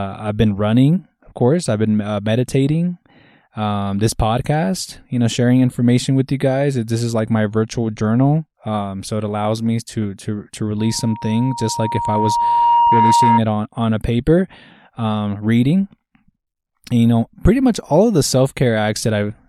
I've been running, of course. I've been uh, meditating um, this podcast, you know, sharing information with you guys. This is like my virtual journal. Um, so it allows me to, to, to release some things just like if I was releasing it on, on a paper, um, reading, and, you know, pretty much all of the self-care acts that I've,